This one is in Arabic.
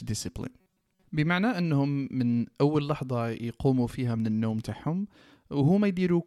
discipline بمعنى انهم من اول لحظه يقوموا فيها من النوم تاعهم وهما يديروا